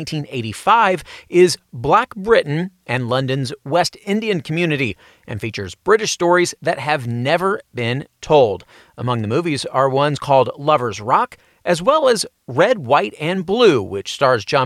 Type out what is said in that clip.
1985, is Black Britain and London's West Indian community and features British stories that have never been told. Among the movies are ones called Lover's Rock as well as Red, White, and Blue, which stars John